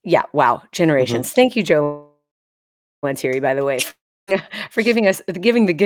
yeah, wow, mm-hmm. generations. Mm-hmm. Thank you Joe Lanteri, by the way for for giving us giving the